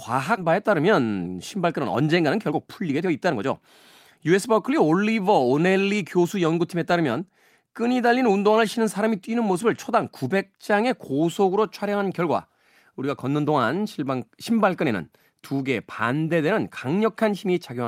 과학적으로 바에 따르면 신발끈은 언젠가는 결국 풀리게 되어 있다는 거죠. US 버클리 올리버 오넬리 교수 연구팀에 따르면 끈이 달린 운동화를 신은 사람이 뛰는 모습을 초당 900장의 고속으로 촬영한 결과 우리가 걷는 동안 실방, 신발끈에는 두 개 반대되는 강력한 힘이 작용하는